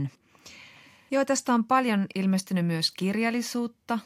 Joo, tästä on paljon ilmestynyt myös kirjallisuutta